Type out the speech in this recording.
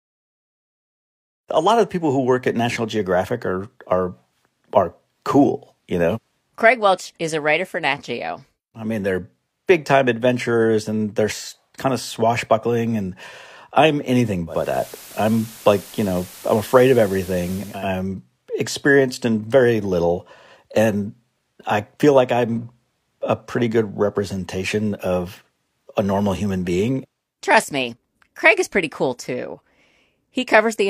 a lot of the people who work at National Geographic are are are cool, you know. Craig Welch is a writer for Nat Geo. I mean, they're big time adventurers and they're kind of swashbuckling, and I'm anything but that. I'm like, you know, I'm afraid of everything. I'm experienced in very little, and I feel like I'm a pretty good representation of a normal human being. Trust me, Craig is pretty cool too. He covers the